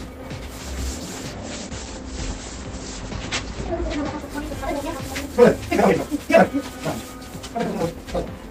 对，这个为什么？第二。